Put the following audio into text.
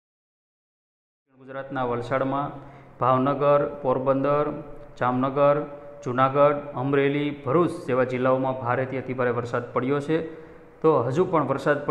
કરીને સૌરાષ્ટ્ર અને દક્ષિણ ગુજરાતના વલસાડમાં ભાવનગર પોરબંદર જામનગર જૂનાગઢ અમરેલી ભરૂચ જેવા જિલ્લાઓમાં ભારેથી અતિભારે વરસાદ પડ્યો છે તો હજુ પણ વરસાદ